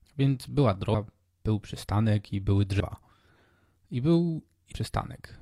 Więc była droga, był przystanek i były drzewa. I był przystanek,